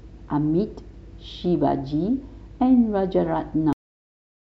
Amit Shivaji and Rajaratnam